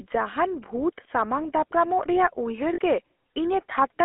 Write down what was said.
ᱡᱟᱦᱟᱱ ᱵᱷᱩᱛ ᱥᱟᱢᱟᱝ ᱫᱟᱯᱨᱟᱢᱚᱜ ᱨᱮᱭᱟᱜ ᱩᱭᱦᱟᱹᱨᱜᱮ ᱤᱧᱮ ᱛᱷᱟᱨᱛᱷᱟᱨᱟᱣ